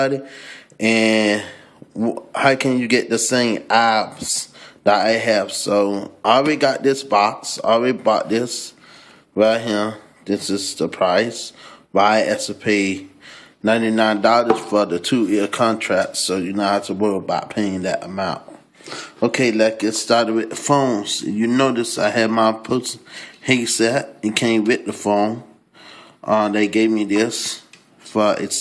it, and how can you get the same apps that I have. So I already got this box. I already bought this right here. This is the price. Buy s to pay $99 for the two-year contract, so you don't have to worry about paying that amount. Okay, let's get started with the phones. You notice I have my post headset. It came with the phone. Uh, they gave me this for